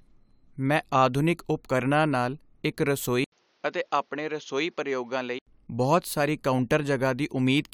ਮੈਂ ਆਧੁਨਿਕ ਉਪਕਰਣਾਂ ਨਾਲ ਇੱਕ ਰਸੋਈ ਅਤੇ ਆਪਣੇ ਰਸੋਈ ਪ੍ਰਯੋਗਾਂ ਲਈ ਬਹੁਤ ਸਾਰੀ ਕਾਊਂਟਰ ਜਗ੍ਹਾ ਦੀ ਉਮੀਦ